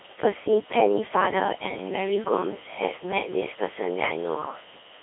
Percy Pennefather and Mary Gomes has Met This Person that I know of